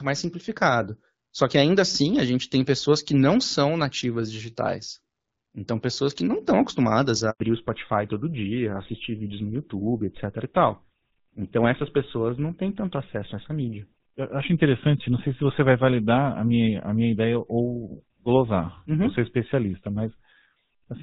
mais simplificado. Só que ainda assim, a gente tem pessoas que não são nativas digitais. Então, pessoas que não estão acostumadas a abrir o Spotify todo dia, assistir vídeos no YouTube, etc e tal. Então, essas pessoas não têm tanto acesso a essa mídia. Eu acho interessante, não sei se você vai validar a minha, a minha ideia ou glosar, uhum. eu sou especialista, mas assim,